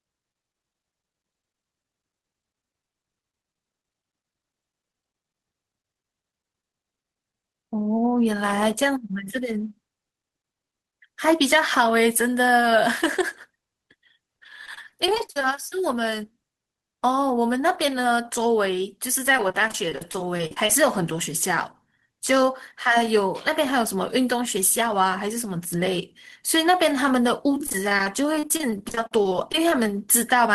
哦，原来这样，我们这边还比较好诶，真的，因为主要是我们哦，我们那边呢，周围就是在我大学的周围，还是有很多学校，就还有那边还有什么运动学校啊，还是什么之类，所以那边他们的屋子啊就会建比较多，因为他们知道嘛，